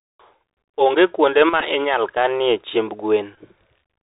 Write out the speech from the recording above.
Onge kuonde ma inyalo kanoe chiemb gwen.